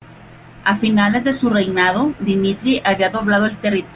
A finales de su reinado Dmitri había doblado el territorio